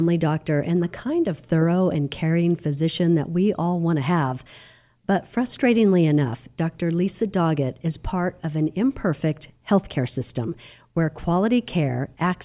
doctor and the kind of thorough and caring physician that we all want to have. But frustratingly enough, Dr. Lisa Doggett is part of an imperfect healthcare system where quality care,